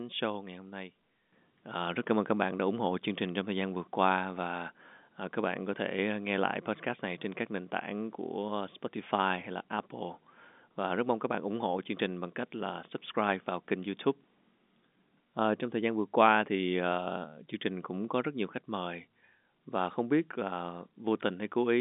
Show ngày hôm nay. À, rất cảm ơn các bạn đã ủng hộ chương trình trong thời gian vừa qua và à, các bạn có thể nghe lại podcast này trên các nền tảng của Spotify hay là Apple và rất mong các bạn ủng hộ chương trình bằng cách là subscribe vào kênh YouTube. À, trong thời gian vừa qua thì uh, chương trình cũng có rất nhiều khách mời và không biết là vô tình hay cố ý